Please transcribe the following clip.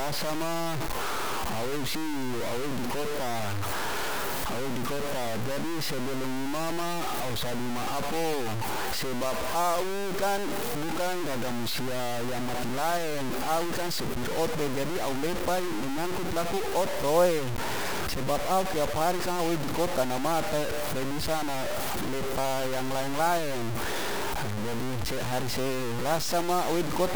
selasa ma au eu siu au eu dikota, au eu dikota jadi sebelum imama au sadi maapo sebab au ikan bukan tagal musia yang mati laeng au kan sipir oto jadi au lepai imenyangkut laku otoe sebab au kan tiap hari kan au eu dikota nama tai taibisa na lepa yang laeng laeng, ha jadi se hari selasa ma au eu dikota